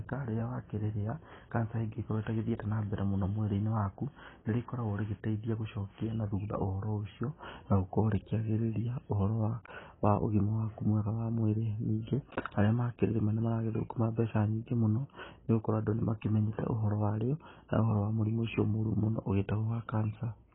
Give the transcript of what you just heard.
rĩrĩa wakĩrĩria cancer itagĩkorwo ĩthiĩte na mbere mũno mwĩrĩ-inĩ waku nĩ rĩkoragwo rĩgĩteithia gũcokia na thũtha ũhoro ũcio na gũkorwo rĩkĩagĩrĩria ũhoro wa ũgĩma waku wa mwĩrĩ ningĩ arĩa marakĩrĩma nĩ marathũkũma mbeca nyingĩ mũno nĩgũkorwo andũ nĩ makĩmenyete ũhoro warĩo na ũhoro wa mũrimũ ũcio mũrũ mũno ũgĩtagwo wa cancer.